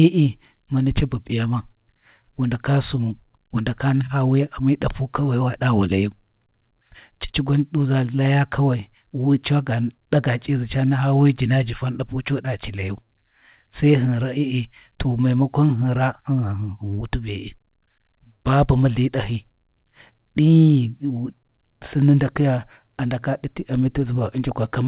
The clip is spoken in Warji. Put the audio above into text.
mani cabu P’iyama, wu ndaka Simau, wu ndaka naha wuya Ami d’apu kawai waɗa wu layu, cici gwan dusa laya kawai wi cuga ɗaga c’iʒi cuga naha wi Jina jifan ɗapu cuɗa ci Layi, Sai hin raa’i’i to memakon hin raahin ghan hun wuti be’e. Babu mulhi ɗahyi ɗin ghi sinni ndakhiya a ndaka ɗiti Amitasi Va u'njukwa kaman